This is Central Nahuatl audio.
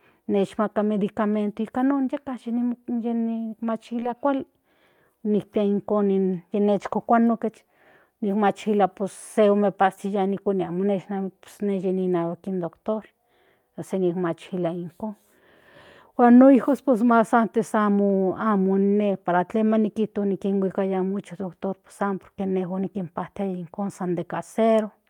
neshmaka medicamentos nika non yeka yi ji machilia kuali nikpia ijkon yi mojkokua no kech yi machilia se ome pastillas nikoni amo nesi nia inahuak in doctor ósea yimachilia ijkon huan no hijos pues mas antes amo ine para klen nikijtos kuikaia nika in doctor tonces amo ine nikinpajtiaya ijkon nika casero.